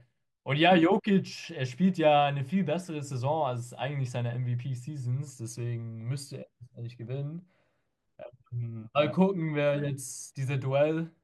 und ja, Jokic, er spielt ja eine viel bessere Saison als eigentlich seine MVP-Seasons, deswegen müsste er das eigentlich gewinnen. Mal gucken, wer jetzt dieses Duell